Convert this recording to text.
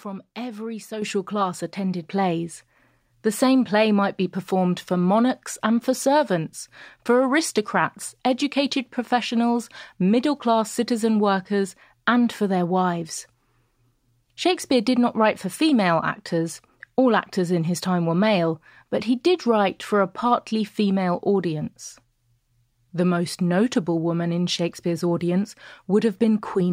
from every social class attended plays. The same play might be performed for monarchs and for servants, for aristocrats, educated professionals, middle class citizen workers, and for their wives. Shakespeare did not write for female actors, all actors in his time were male, but he did write for a partly female audience. The most notable woman in Shakespeare's audience would have been Queen